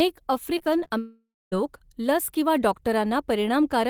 अनेक आफ्रिकन लोक लस किंवा डॉक्टरांना परिमाणकारक